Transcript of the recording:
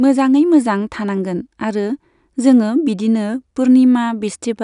मोजाङै मोजां थानांगोन आरो जोङो बिदिनो पुर्निमा, बिस्तिबार,